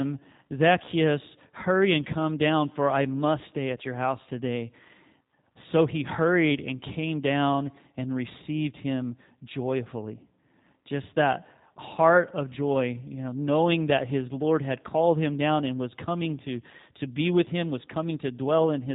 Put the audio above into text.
Zacchaeus, hurry and come down, for I must stay at your house today. So he hurried and came down and received him joyfully. Just that heart of joy, you know, knowing that his Lord had called him down and was coming to, to be with him, was coming to dwell in his